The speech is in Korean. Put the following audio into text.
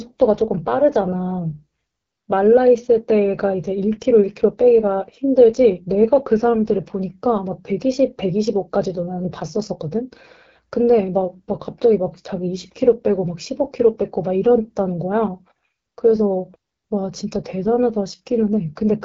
속도가 조금 빠르잖아. 말라 있을 때가 이제 1kg, 1kg 빼기가 힘들지. 내가 그 사람들을 보니까 막 120, 125까지도 나는 봤었었거든. 근데 막, 막 갑자기 막 자기 20kg 빼고 막 15kg 뺐고 막 이랬다는 거야. 그래서 와 진짜 대단하다 싶기는 해. 근데